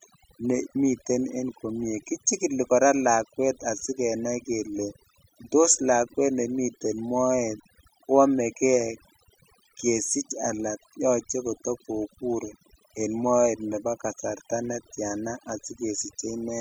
nemiten en komie kichikili kora lakwet sigenai Kole tos lakwet nemiten Moet koamegei kesich Alan yache kotakobur en Moet Nebo kasarta netian asikosich inendet